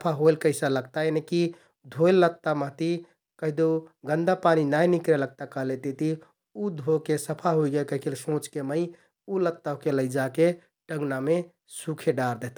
होइल कैसा लगता यनिकि धोइल लत्ता महति कैहदेउ गन्दा पानी नाइ निकरे लगता कहलेतिति उ धोके सफा हुइगेल कहिके सोंचके मै उ लत्ता ओहके लैजाके मै टँगनामे सुखे डार देहतुँ